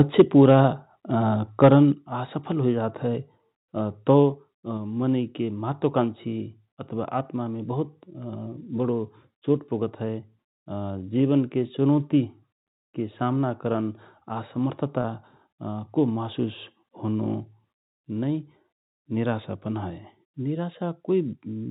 लक्षय पुरा करन आसफल हुइ जात हए तव मनै के महत्व कान्छी अथवा आत्मामे बहुत बडो चोट पुगत हए जिवनके चुनौतिके समाना करन आसमर्थता को महशुस होनो नै निराशापन हए । निराशा कोइ